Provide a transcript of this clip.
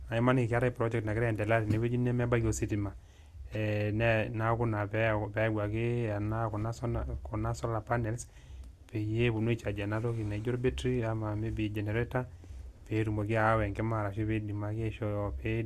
nemaaniki keatai project nagira aendelea tenewueji nemeatai ositima. Neaku ina pee eyauwaki kuna solar panels, peyie ewuonuni aichargie ena toki naijo olbetri ama maybe olgenerato, pee eidimaki aawa enkima ashu peedimaki aerewa